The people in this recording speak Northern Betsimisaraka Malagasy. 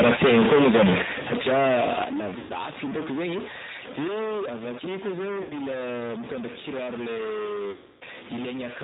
ara-tsaigna koa mo zany satria lavidavitra dôko zegny, de avy akeo koa zaho mila mitôndra kiraro le ilaigny